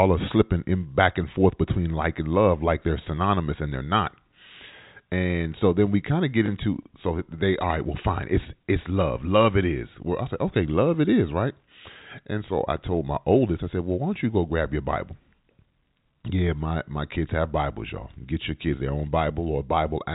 are slipping in back and forth between like and love like they're synonymous and they're not and so then we kind of get into so they all right well fine it's it's love love it is well i said okay love it is right and so i told my oldest i said well why don't you go grab your bible yeah, my, my kids have Bibles, y'all. Get your kids their own Bible or Bible